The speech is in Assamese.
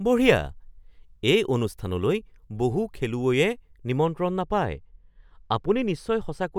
বঢ়িয়া! এই অনুষ্ঠানলৈ বহু খেলুৱৈয়ে নিমন্ত্ৰণ নাপায়। আপুনি নিশ্চয় সঁচাকৈয়ে